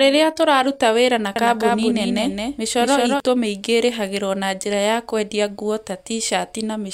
rĩrĩa tũraruta wĩra na kambũni nene, mĩcoro iitũ mĩingĩ ĩrĩhagĩrwo na njĩra ya kwendia nguo ta t-shirt na